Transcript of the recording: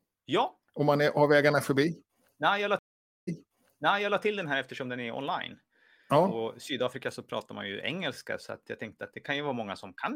Ja. Om man är, har vägarna förbi. Nej, jag la till den här eftersom den är online. Ja. Och Sydafrika så pratar man ju engelska så att jag tänkte att det kan ju vara många som kan